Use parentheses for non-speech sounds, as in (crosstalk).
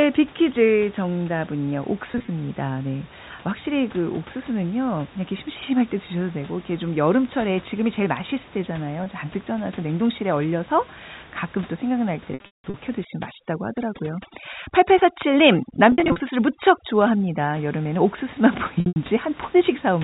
비키즈 정답은요, 옥수수입니다. 네. 확실히 그 옥수수는요, 그냥 이렇게 심심할 때 드셔도 되고, 이렇게 좀 여름철에 지금이 제일 맛있을 때잖아요. 잔뜩 쪄놔서 냉동실에 얼려서 가끔 또 생각날 때 이렇게 녹여 드시면 맛있다고 하더라고요. 8847님, 남편이 옥수수를 무척 좋아합니다. 여름에는 옥수수만 (laughs) 보이는지 한 포대씩